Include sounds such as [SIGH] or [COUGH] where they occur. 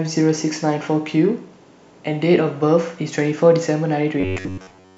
Zero six nine four Q and Date of birth IS twenty four December nineteen twenty two [NOISE]